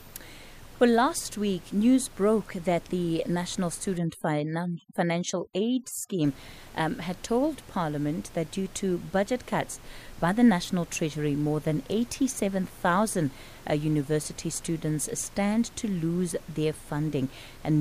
Well, last week, news broke that the National Student Finan- Financial Aid Scheme um, had told Parliament that due to budget cuts by the National Treasury, more than 87,000 uh, university students stand to lose their funding. And